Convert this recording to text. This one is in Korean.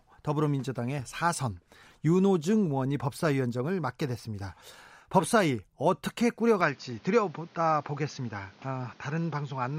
더불어민주당의 4선 윤호중 의원이 법사위원장을 맡게 됐습니다. 법사위 어떻게 꾸려갈지 들여다 보겠습니다. 아, 다른 방송 안